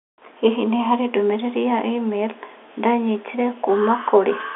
Hihi nĩ harĩ ndũmĩrĩri ya i-mīrūa ndanyiitire kuuma kũrĩ?